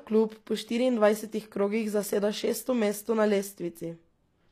klub po štiriindvajsetih krogih zaseda šesto mesto na lestvici.